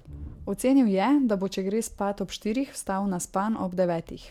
Ocenil je, da bo, če gre spat ob štirih, vstal naspan ob devetih.